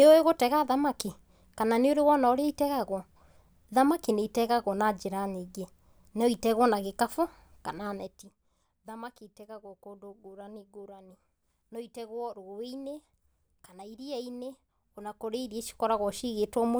Nĩũĩ gũtega thamaki kana nĩ ũrĩ wona ũrĩa itegagwo? Thamaki nĩitegagwo na njĩra nyingĩ, no itegwo na gĩkabu kana neti. Thamaki itegagwo kũndũ ngũrani ngũrani, no itegwo rũĩ-inĩ, kana iria-inĩ ona kũrĩ iria cikoragwo cigĩtwo